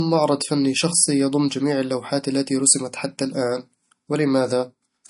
أم معرض فني شخصي يضم جميع اللوحات التي رُسمت حتى الآن؟ ولماذا؟